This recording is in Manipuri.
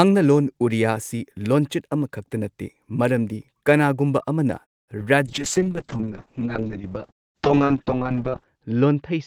ꯉꯥꯡꯅꯂꯣꯟ ꯑꯣꯔꯤꯌꯥ ꯑꯁꯤ ꯂꯣꯟꯆꯠ ꯑꯃꯈꯛꯇ ꯅꯠꯇꯦ ꯃꯔꯝꯗꯤ ꯀꯅꯥꯒꯨꯝꯕ ꯑꯃꯅ ꯔꯥꯖ꯭ꯌ ꯁꯤꯟꯕ ꯊꯨꯡꯅ ꯉꯥꯡꯅꯔꯤꯕ ꯇꯣꯉꯥꯟ ꯇꯣꯉꯥꯟꯕ ꯂꯣꯟꯊꯩꯁꯤꯡ